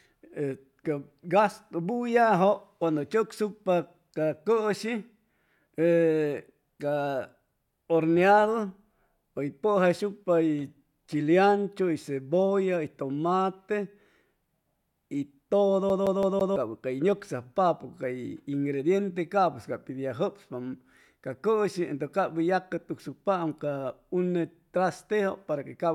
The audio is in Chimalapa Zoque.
E cap buyajʉ cuando hʉy chʉcsucpa ca cʉshi ee ca horneadu hʉy pʉjaishucpa hʉy chileanchu, hʉy cebolla,. hʉy tomate, y todo cap cay nʉcsajpapʉ cay ingrediente capʉs capit yagjʉspaam ca cʉshi entʉ cap hʉy yagcʉtucsucpaam ca une trastejo para que cap